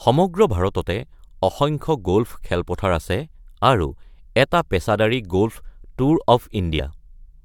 সমগ্ৰ ভাৰততে অসংখ্য গ'ল্ফ খেলপথাৰ আছে আৰু এটা পেছাদাৰী গলফ ট্যুৰ অৱ ইণ্ডিয়া।